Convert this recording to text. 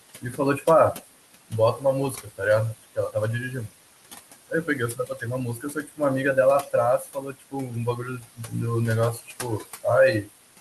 e falou, tipo, ah, bota uma música, tá ligado? Tipo, que ela tava dirigindo. Aí eu peguei o celular, botei uma música, só que, tipo, uma amiga dela atrás falou, tipo, um bagulho do negócio, tipo, ai.